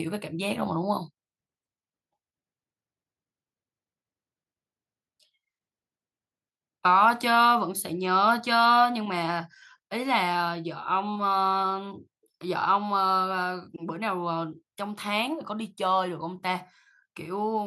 hiểu cái cảm giác đó mà đúng không có chứ vẫn sẽ nhớ chứ nhưng mà ý là vợ ông ờ, vợ ông ờ, bữa nào ờ, trong tháng có đi chơi được không ta kiểu